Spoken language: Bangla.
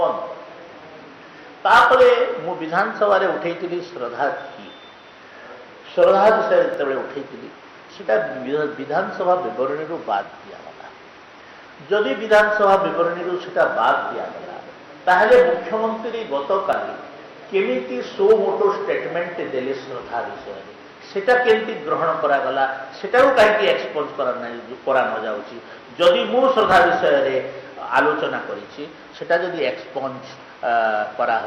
বন্ধ তাপরে মু বিধানসভায় উঠাইছিলি শ্রদ্ধা কি শ্রদ্ধা বিষয়ে যেতবে উঠাইছিলি সেটা বিধানসভা বিবরণী বাদ দিয়া যদি বিধানসভা বিবরণীরু সেটা বাদ গেল তাহলে মুখ্যমন্ত্রী ଗତକାଲି କେମିତି সো মোটো স্টেটমেন্ট ଦେଲେ শ্রদ্ধা ବିଷୟରେ সেটা কেমতি গ্রহণ করা গলা সেটাও কাহিকি এক্সপোজ করা নাই করানো যাচ্ছে যদি মু শ্রদ্ধা বিষয়ে আলোচনা করেছি সেটা যদি এক্সপোজ করা